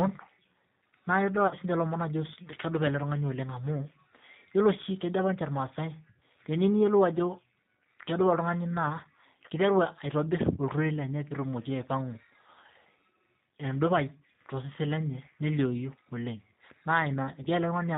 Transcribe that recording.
naidol ake lomon ajo kegual eletungani amu yiolo si kejo apa nche irmaasai teniyieu niyiolou ajo kedupa oltungani kiteru aitobir oltiren lenye na egira eletungani